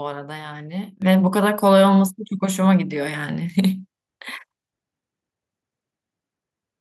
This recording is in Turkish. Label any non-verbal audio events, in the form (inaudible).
bu arada yani. Ve bu kadar kolay olması çok hoşuma gidiyor yani. (laughs)